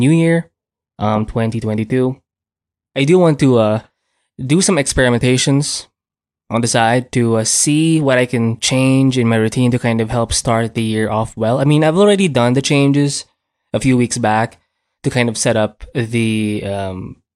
new year um, 2022. I do want to uh, do some experimentations on the side to uh, see what I can change in my routine to kind of help start the year off well. I mean, I've already done the changes a few weeks back to kind of set up the um,